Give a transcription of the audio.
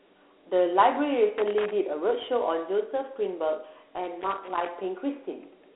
the library recently did a roadshow on Joseph Grimberg and Mak Lai Peng Christine